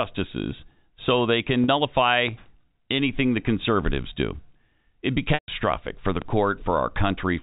justices so they can nullify anything the conservatives do. It'd be catastrophic for the court, for our country,